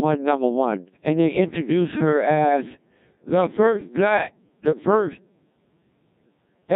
one number one. And they introduce her as the first black the first